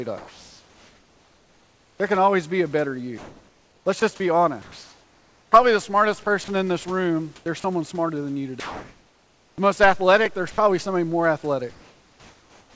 us. There can always be a better you. Let's just be honest. Probably the smartest person in this room, there's someone smarter than you today. The most athletic, there's probably somebody more athletic.